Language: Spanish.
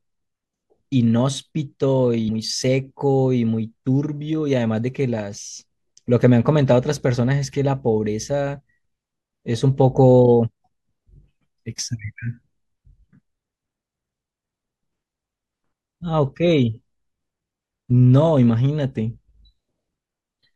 inhóspito y muy seco y muy turbio y además de que las, lo que me han comentado otras personas es que la pobreza es un poco extrema. Ah, ok. No, imagínate.